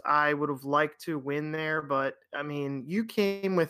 I would have liked to win there, but I mean, you came